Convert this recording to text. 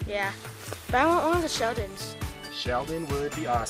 Yeah, but I want one of the Sheldons. Sheldon would be